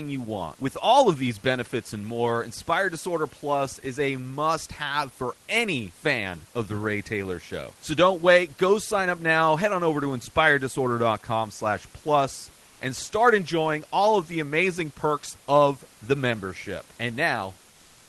you want. With all of these benefits and more, Inspired Disorder Plus is a must have for any fan of The Ray Taylor Show. So don't wait. Go sign up now. Head on over to inspireddisorder.com slash plus and start enjoying all of the amazing perks of the membership. And now,